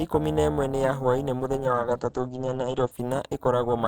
ikũmi na ĩmwe nĩ ya hwaĩinĩ mũthenya wa gatatũ nginya Nairobi na ĩkoragwo